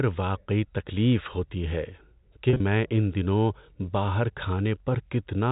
واقعی تکلیف ہوتی ہے کہ میں ان دنوں باہر کھانے پر کتنا